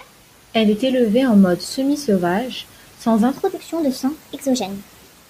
Elle est élevée en mode semi-sauvage, sans introduction de sang exogène.